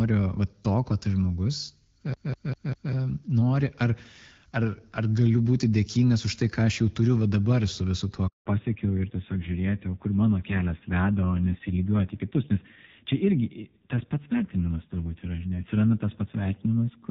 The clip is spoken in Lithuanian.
va, to, ko tas žmogus e, nori, ar, ar, ar galiu būti dėkingas už tai, ką aš jau turiu va, dabar su visu tuo, pasiekiau ir tiesiog žiūrėti, kur mano kelias veda, o nesiligiuoti kitus. Nes čia irgi tas pats vertinimas turbūt yra, žinai, atsiranda tas pats vertinimas,